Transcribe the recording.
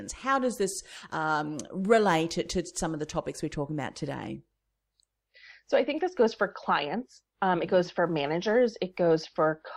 How does this um, relate to some of the topics we're talking about today? So I think this goes for clients. Um, it goes for managers. It goes for